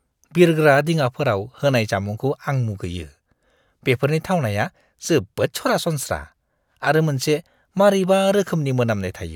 बिरग्रा दिङाफोराव होनाय जामुंखौ आं मुगैयो। बेफोरनि थावनाया जोबोद सरासनस्रा आरो मोनसे मारैबा रोखोमनि मोनामनाय थायो।